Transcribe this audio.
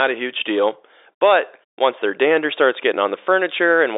a huge deal, but once their dander starts getting on the furniture and